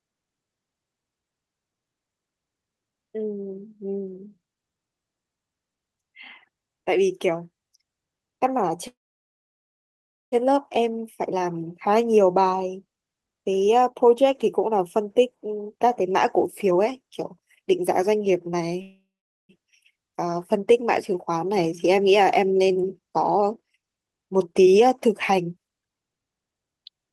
Ừ, ừ. Tại vì kiểu căn bản là trên lớp em phải làm khá là nhiều bài cái à, project thì cũng là phân tích ừ, các cái mã cổ phiếu ấy kiểu định giá doanh nghiệp này à, phân tích mã chứng khoán này thì em nghĩ là em nên có một tí à, thực hành